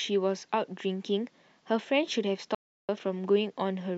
she was out drinking her friend should have stopped her from going on her